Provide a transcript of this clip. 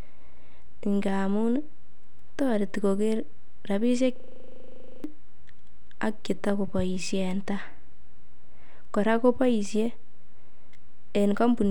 ngamun toreti koker rabishek akche to koboisie en tai. Kora koboisie ne